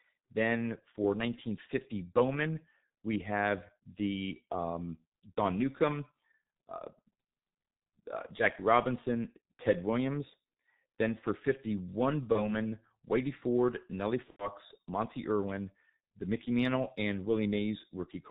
Then for 1950 Bowman, we have the um, Don Newcombe, uh, uh, Jackie Robinson, Ted Williams. Then for 51, Bowman, Whitey Ford, Nellie Fox, Monte Irvin, the Mickey Mantle, and Willie Mays rookie